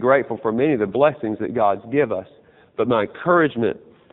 grateful for many of the blessings that God's give us. But my encouragement